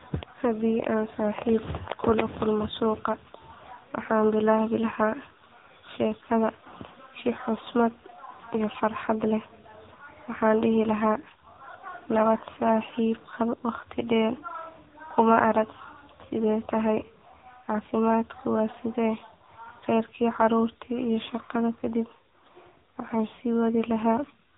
Haddii aan saaxiib kula kulmo suuqa waxaan bilaabi lahaa sheekada si xushmad iyo farxad leh waxaana dhihi lahaa nabad saaxiib waqti dheer kuma arag sidee tahay caafimaadku waa sidee reerkii carruurtii iyo shaqada kadib waxaan sii wadi lahaa